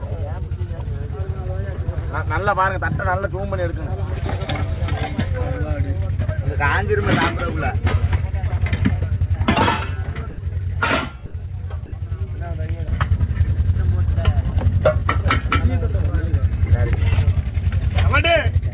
நல்லா பாருங்க தட்டை நல்லா ஜூம் பண்ணி எடுக்கணும் காஞ்சிருமே சாப்பிடக்குள்ள